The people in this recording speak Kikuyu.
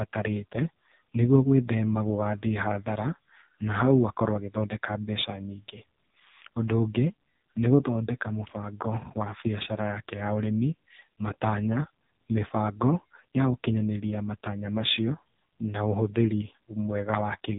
ĩbatarĩte, nĩguo gwĩthema gũgathiĩ hathara, na haũ akorwo agĩthodeka mbeca nyingĩ. Ũndũ ũngĩ, nĩ gũthodeka mũbango wa biacara yake ya ũrĩmi, matanya, mĩbango, ya gũkinyanĩria matanya macio na ũhũthĩri mwega wa